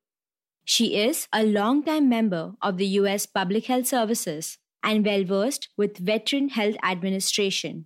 She is a longtime member of the US Public Health Services and well versed with Veteran Health Administration.